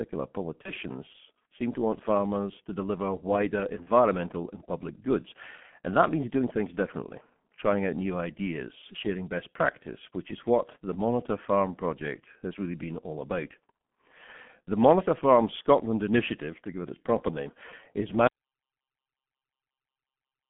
particular politicians, seem to want farmers to deliver wider environmental and public goods. And that means doing things differently, trying out new ideas, sharing best practice, which is what the Monitor Farm project has really been all about. The Monitor Farm Scotland initiative, to give it its proper name, is managed